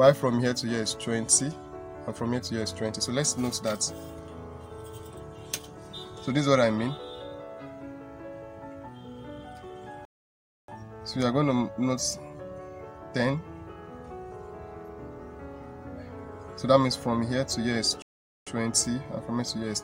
why from here to here is 20 and from here to here is 20 so let's note that so this is what I mean so we are going to note 10 so that means from here to here is 20 and from here to here is